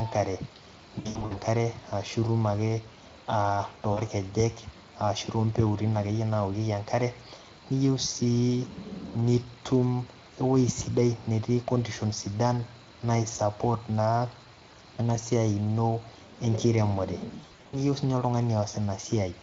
enkare inyiang'u enkare aashu itum ake aa torkejek ashu toompeutin ake naaokieki enkare keyieu sii nitum ewuei sidai netii conditions sidan naisupport naa ena siai ino enkiremore niyieu siinye oltung'ani oos ina siai